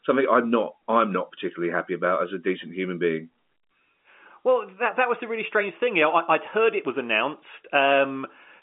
something I'm not I'm not particularly happy about as a decent human being. Well, that that was the really strange thing. You know, I, would heard it was announced, um,